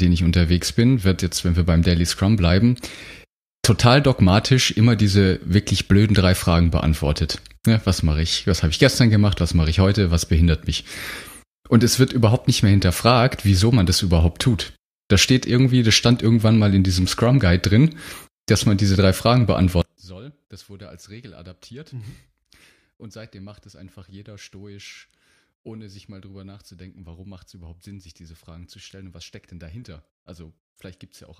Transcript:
denen ich unterwegs bin, wird jetzt, wenn wir beim Daily Scrum bleiben, total dogmatisch immer diese wirklich blöden drei Fragen beantwortet. Ja, was mache ich? Was habe ich gestern gemacht? Was mache ich heute? Was behindert mich? Und es wird überhaupt nicht mehr hinterfragt, wieso man das überhaupt tut. Da steht irgendwie, das stand irgendwann mal in diesem Scrum Guide drin dass man diese drei Fragen beantworten soll. Das wurde als Regel adaptiert. Mhm. Und seitdem macht es einfach jeder stoisch, ohne sich mal drüber nachzudenken, warum macht es überhaupt Sinn, sich diese Fragen zu stellen und was steckt denn dahinter? Also vielleicht gibt es ja auch